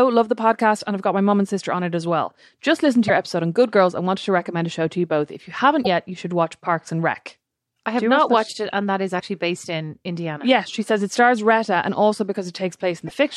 love the podcast, and I've got my mom and sister on it as well. Just listened to your episode on Good Girls and wanted to recommend a show to you both. If you haven't yet, you should watch Parks and Rec. I have not watched it, and that is actually based in Indiana. Yes, she says it stars Retta, and also because it takes place in the fictional